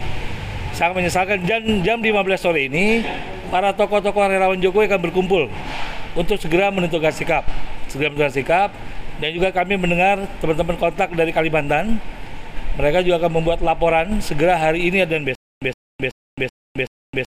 Sangat menyesalkan dan jam 15 sore ini para tokoh-tokoh relawan Jokowi akan berkumpul untuk segera menentukan sikap. Segera menentukan sikap dan juga kami mendengar teman-teman kontak dari Kalimantan. Mereka juga akan membuat laporan segera hari ini dan besok.